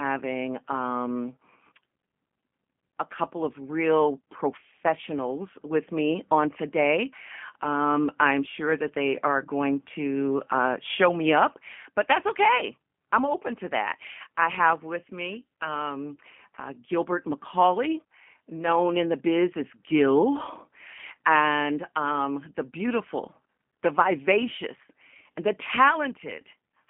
having um, a couple of real professionals with me on today. Um, I'm sure that they are going to uh, show me up, but that's okay. I'm open to that. I have with me um, uh, Gilbert McCauley, known in the biz as Gil, and um, the beautiful, the vivacious, and the talented